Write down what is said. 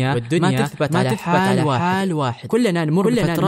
والدنيا ما تثبت على حال واحد كلنا